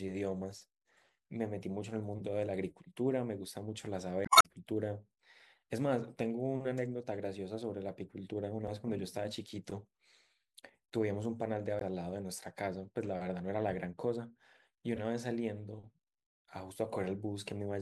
idiomas. Me metí mucho en el mundo de la agricultura, me gustan mucho las abejas, apicultura. Es más, tengo una anécdota graciosa sobre la apicultura. Una vez cuando yo estaba chiquito, tuvimos un panal de al lado de nuestra casa, pues la verdad no era la gran cosa. Y una vez saliendo, a justo a correr el bus que me iba a